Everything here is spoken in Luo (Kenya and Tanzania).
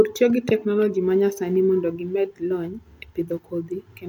tiyo gi teknoloji ma nyasani mondo gimed lony e pidho kodhi kendo